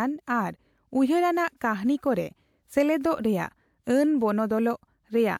ᱟᱨ ᱩᱭᱦᱟᱹᱨ ᱟᱱᱟᱜ ᱠᱟᱦᱱᱤ ᱠᱚᱨᱮ ᱥᱮᱞᱮᱫᱚᱜᱼᱨᱮᱭᱟᱜ ᱟᱹᱱ ᱵᱚᱱᱚᱫᱚᱞᱚᱜ ᱨᱮᱭᱟᱜ